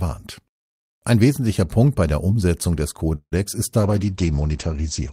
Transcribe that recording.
verwarnt. Ein wesentlicher Punkt bei der Umsetzung des Kodex ist dabei die Demonetarisierung.